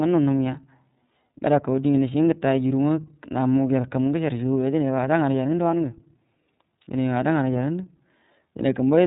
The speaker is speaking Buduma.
ngwə nu nhəm gəa, gadakau gajeu nganacie congə gəyel kəm ngwə gəcəar dənay ada nganay ya rə ngəndə wanə ngə, dənay yu ada nganay rə ya dənay kumbuə